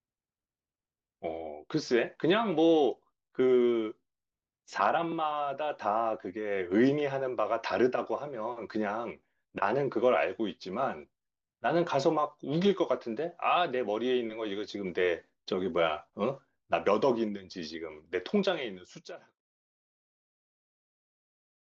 어, 글쎄, 그냥 뭐, 그, 사람마다 다 그게 의미하는 바가 다르다고 하면 그냥 나는 그걸 알고 있지만 나는 가서 막 우길 것 같은데? 아, 내 머리에 있는 거 이거 지금 내, 저기 뭐야, 어? 나 몇 억 있는지 지금 내 통장에 있는 숫자라고 뭐 이러면서 그게 다른 사람들이